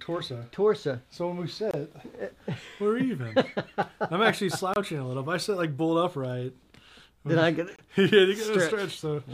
Torso. Torso. So when we sit, we're even. I'm actually slouching a little. If I sit like bolt upright, then I get it. yeah, you get stretch. a stretch. So